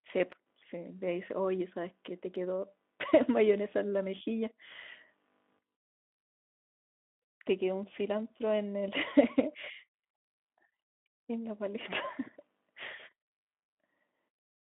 Sí, po, sí, le dice, oye, ¿sabes qué? Te quedó mayonesa en la mejilla, te quedó un cilantro en el, en la paleta.